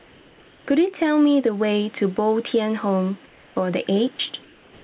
could you tell me the way to Bo Tien Home for the Aged